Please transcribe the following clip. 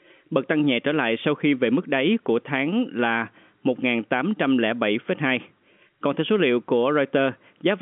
Bật tăng nhẹ trở lại sau khi về mức đáy của tháng là 1.807,2. Còn theo số liệu của Reuters, giá